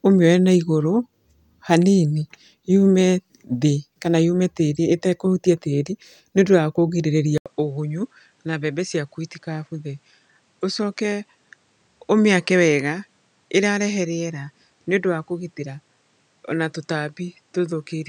ũmĩoye na igũrũ, hanini yume thĩ kana yume tĩri ĩtekũhutia tĩri, nĩ ũndũ wa kũgirĩrĩria ũgunyu, na mbembe ciaku itikabuthe. Ũcoke ũmĩake wega, ĩrarehe rĩera, nĩ ũndũ wa kũgitĩra ona tũtambi tũthũkie